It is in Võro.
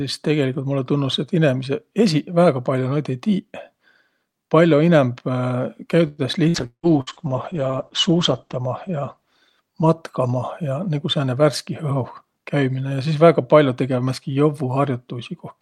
sis tegeligult mullõ tunnus, et inemiseq esiq väega pall'o noid ei tiiq. Pall'o inämb käüdäs lihtsält juuskmah ja suusatamah ja matkamah ja. Nigu sääne värskih õhuh käümine. Ja sis väega pall'oq tegeväq sääntsit jovvuhar'otuisi